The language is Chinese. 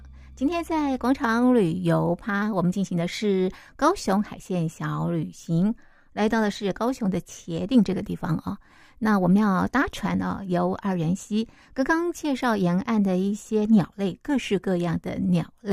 今天在广场旅游趴，我们进行的是高雄海鲜小旅行，来到的是高雄的茄定这个地方啊。那我们要搭船哦，游二元溪。刚刚介绍沿岸的一些鸟类，各式各样的鸟